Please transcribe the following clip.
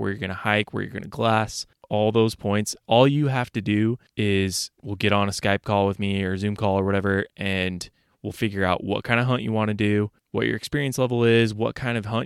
where you're going to hike, where you're going to glass, all those points. All you have to do is we'll get on a Skype call with me or Zoom call or whatever, and we'll figure out what kind of hunt you want to do, what your experience level is, what kind of hunt